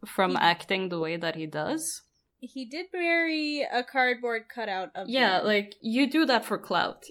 from he... acting the way that he does. He did marry a cardboard cutout of Yeah, him. like you do that for clout.